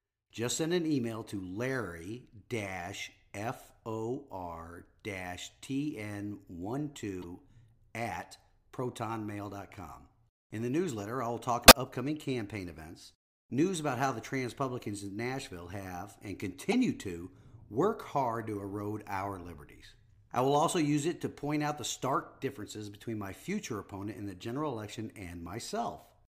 just send an email to larry FOR-TN12 at protonmail.com. In the newsletter, I will talk about upcoming campaign events, news about how the Transpublicans in Nashville have and continue to work hard to erode our liberties. I will also use it to point out the stark differences between my future opponent in the general election and myself.